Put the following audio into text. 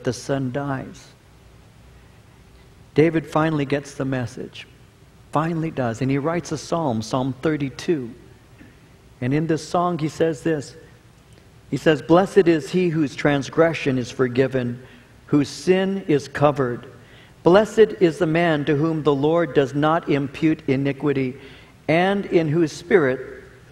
the son dies. David finally gets the message, finally does, and he writes a psalm, Psalm 32. And in this song, he says this He says, Blessed is he whose transgression is forgiven, whose sin is covered. Blessed is the man to whom the Lord does not impute iniquity, and in whose spirit